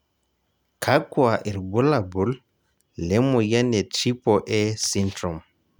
kakua irbulabol le moyian e Triple A syndrome